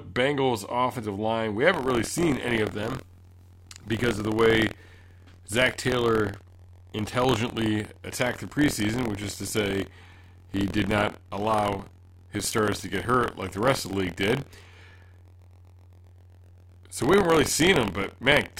Bengals offensive line. We haven't really seen any of them because of the way Zach Taylor intelligently attacked the preseason, which is to say, he did not allow his stars to get hurt like the rest of the league did. So we haven't really seen him, but man,